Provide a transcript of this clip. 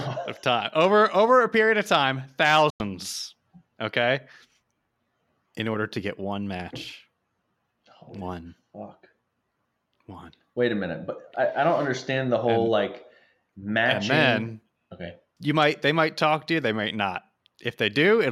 of time over over a period of time, thousands. Okay? In order to get one match. Holy one. Fuck. One wait a minute, but I, I don't understand the whole and, like matching. then okay, you might they might talk to you, they might not. If they do, it'll